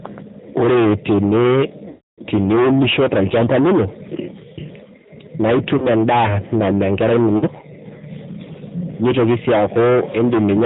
ore tene teniunisho tolchamba lino na itum endaa nanya nkera inonok nitoki ai aku indim si